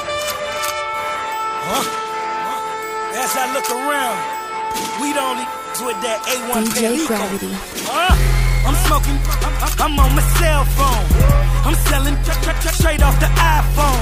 Huh? As I look around, we the only with that A1 DJ Gravity. Huh? I'm smoking, I'm on my cell phone. I'm selling straight off the iPhone.